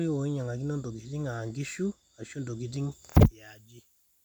oinyang'qkino intokitin aa inkishu aashu intokitin yaaji